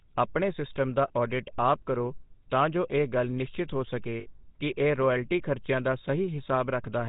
ਆਪਣੇ ਸਿਸਟਮ ਦਾ ਆਡਿਟ ਆਪ ਕਰੋ ਤਾਂ ਜੋ ਇਹ ਗੱਲ ਨਿਸ਼ਚਿਤ ਹੋ ਸਕੇ ਕਿ ਇਹ ਰਾਇਲਟੀ ਖਰਚਿਆਂ ਦਾ ਸਹੀ ਹਿਸਾਬ ਰੱਖਦਾ